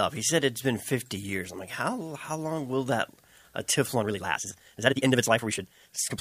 He said it's been 50 years. I'm like, how how long will that a tiff lawn really lasts? Is, is that at the end of its life where we should completely